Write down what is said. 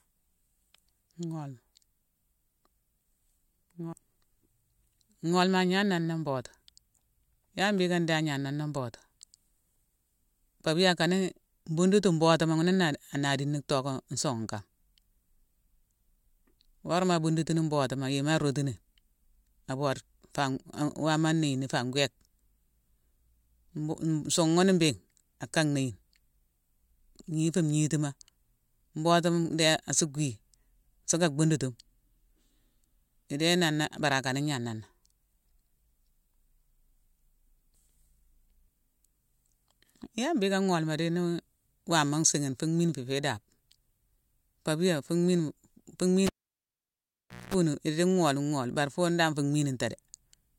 Ngholma, ngholma agna noné mbotuma. Yalé mbhické ndi agna noné mbotuma; pabia akan-é-mbotuma ghuna-a-anandi tocko nsunghu kama. Worama a bundutini mbotuma, yéma arootini, abode fa- an- an- wama anéyini, faa gwéék. Mbu-u-nsunghune mbhéghine, aka nhéyine, gni fu ngnitima. Mbotu ndé asu gwi sucka buntutume. Ndé noné bari akane gna noné. Yala mbhické ngholma di ni- i- wama nsighine, fu mhine fu fé daabe. Pabia fu mhine u- mhine fune, idi ngholma- ngholma bari fun dan fu mhini nté dé.